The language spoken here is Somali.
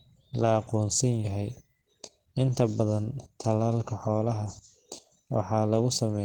la aqoonsan yahay. Inta badan tallaalka xoolaha waxa lagu